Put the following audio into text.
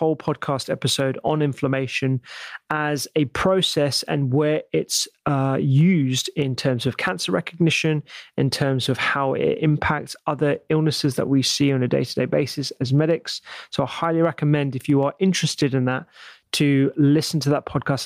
podcast episode on inflammation as a process and where it's uh, used in terms of cancer recognition, in terms of how it impacts other illnesses that we see on a day to day basis as medics. So I highly recommend if you are interested in that to listen to that podcast